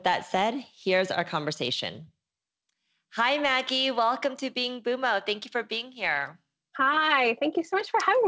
that said, here's our conversation. Hi, Maggie. Welcome to Being Bumo. Thank you for being here. Hi. Thank you so much for having